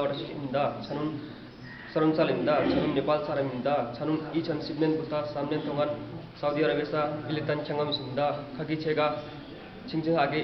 실바다와르시입니다. 저는 서른 살입니다. 저는 네팔 사람입니다. 저는 2010년부터 3년 동안 사우디아라비아에서 일했던 경험이 있습니다. 거기 제가 진정하게